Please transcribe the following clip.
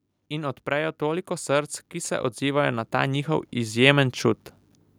In odprejo toliko src, ki se odzivajo na ta njihov izjemen čut.